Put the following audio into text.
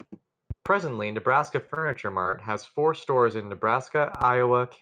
Presently, Nebraska Furniture Mart has four stores in Nebraska, Iowa,